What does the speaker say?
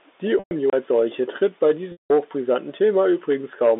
Die Union als solche tritt bei diesem hochbrisanten Thema übrigens kaum